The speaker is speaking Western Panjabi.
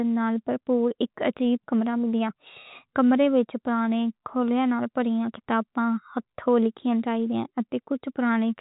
نال بھریا اک عجیب کمرا ملیا۔ کمرے وچ پرانے کھلونے نال پیا، ہتھوں لکھیاں لکھتاں لئی۔ دیکھیا کچھ پرانے